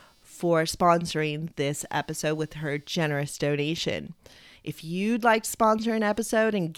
for sponsoring this episode with her generous donation. If you'd like to sponsor an episode and